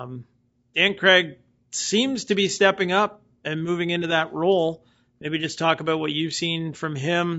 Dan Craig seems to be stepping up and moving into that role. Maybe just talk about what you've seen from him